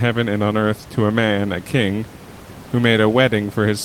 heaven and on earth to a man, a king, who made a wedding for his